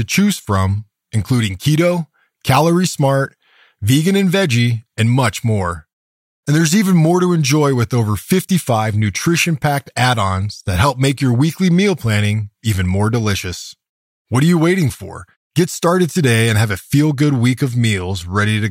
choose from, including keto, calorie smart, vegan and veggie, and much more. And there's even more to enjoy with over 55 nutrition packed add ons that help make your weekly meal planning even more delicious. What are you waiting for? Get started today and have a feel good week of meals ready to